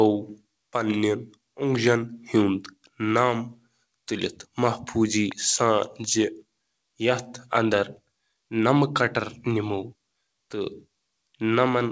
پنٕنۍ ناخن محفوظ طورس پیٹھ ژٹنہٕ خٲطرٕ، پنٕنۍ اتھہٕ چُھ پورٕ